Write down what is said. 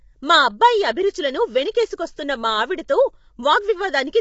మా అబ్బాయి అభిరుచులను వెనకేసుకొస్తున్న మా ఆవిడతో వాగ్వివాదానికి